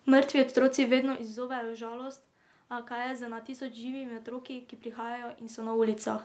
Mrtvi otroci vedno izzovejo žalost, a kaj je z na tisoče živimi otroki, ki prihajajo in so na ulicah.